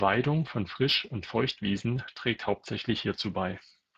Beweidung von Frisch- und Feuchtwiesen trägt hauptsächlich hierzu bei.